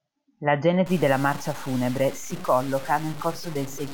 La genesi della marcia funebre si colloca nel corso del